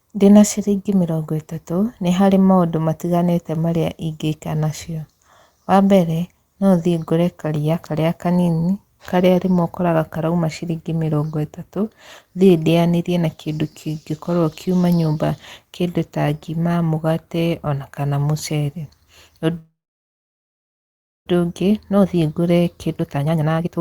Ndĩna ciringi mĩrongo ĩtatũ nĩ harĩ maũndũ matiganĩte marĩa ingĩka nacio. Wambere no thiĩ ngure karia karĩa kanini karĩa rĩmwe ũkoraga karauma ciringi mĩrongo ĩtatũ, thiĩ ndĩyanĩrie na kĩndũ kĩngĩkorwo kiuma nyũmba kĩndũ ta ngima, mũgate ona kana mũcere. Ũndũ ũngĩ no thiĩ ngũre kĩndũ ta nyanya na